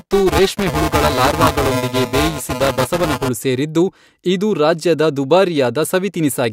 ಮತ್ತು ರೇಷ್ಮೆ ಹುಳುಗಳ ಲಾರ್ವಾಗಳೊಂದಿಗೆ ಬೇಯಿಸಿದ ಬಸವನಹುಳು ಸೇರಿದ್ದು, ಇದು ರಾಜ್ಯದ ದುಬಾರಿಯಾದ ಸವಿ ತಿನಿಸಾಗಿದೆ.